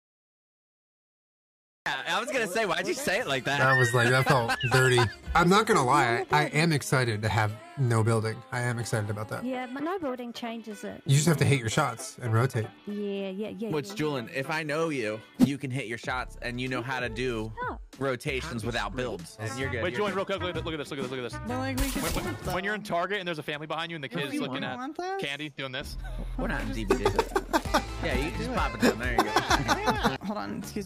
Yeah, I was gonna say, why'd you say it like that? That was like that felt dirty. I'm not gonna lie, I am excited to have no building. I am excited about that. Yeah, but no building changes it. You just have to hit your shots and rotate. Yeah, yeah, yeah. Which, Julien, if I know you, you can hit your shots and you know how to do rotations without builds. you're good. Wait, Julien, real quick, look at, this, look at this, look at this. No, like, we can when, when, when you're in Target and there's a family behind you and the kid's looking at candy doing this. We're not in DVD. yeah, you just pop it down. There you go. Hold on, excuse